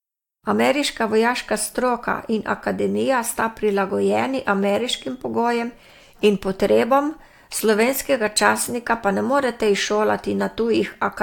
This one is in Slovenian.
Ameriška vojaška stroka in akademija sta prilagojeni ameriškim pogojem in potrebam, slovenskega častnika pa ne morete izšolati na tujih